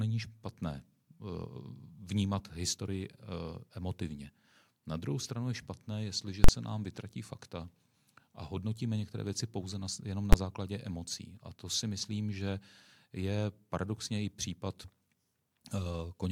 není špatné vnímat historii emotivně. Na druhou stranu je špatné, jestliže se nám vytratí fakta, a hodnotíme některé věci pouze na, jenom na základě emocí. A to si myslím, že je paradoxně i případ uh, eh,